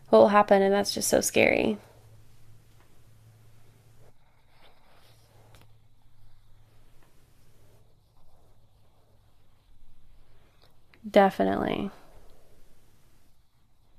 what will happen and that's just so scary. Definitely.